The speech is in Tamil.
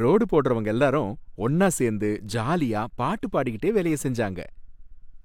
ரோடு போடறவங்க எல்லாரும் ஒன்னா சேர்ந்து ஜாலியா பாட்டு பாடிகிட்டே வேலைய செஞ்சாங்க.